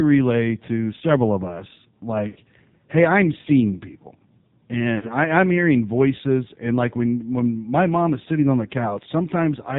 relay to several of us, like, hey, I'm seeing people and I, am hearing voices. And like when, when my mom is sitting on the couch, sometimes I